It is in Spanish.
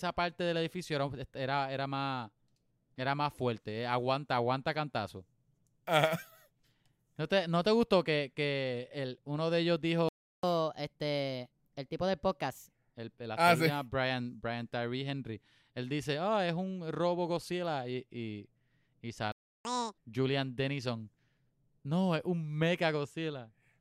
parte del edificio era, era, más era más fuerte. Eh, aguanta, aguanta cantazo. Ah. ¿No te, gustó que, el, uno de ellos dijo, este, el tipo del podcast, el, ah, el Brian, Brian Tyree Henry. Él dice, oh, es un robo Godzilla y, sale Julian Denison. No, es un Mecha Godzilla.